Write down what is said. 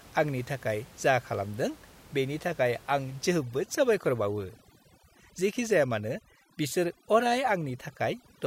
आंनि थाखाय जा खालामदों बेनि थाखाय आं जोबोद साबायखर बावो। जेखि जाया मानो, बिसोर अराय आंनि थाखाय